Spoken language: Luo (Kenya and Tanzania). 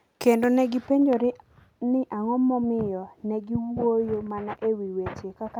kendo ne gipenjore ni ang’o momiyo ne giwuoyo mana e wi weche kaka